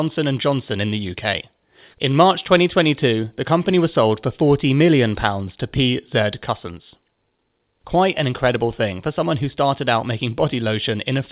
Johnson & Johnson in the UK. In March 2022, the company was sold for 40 million pounds to PZ Cussons. Quite an incredible thing for someone who started out making body lotion in a